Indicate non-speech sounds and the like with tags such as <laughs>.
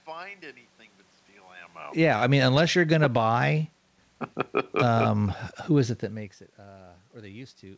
find anything but steel ammo. Yeah, I mean, unless you're gonna buy. <laughs> um, who is it that makes it? Uh, or they used to.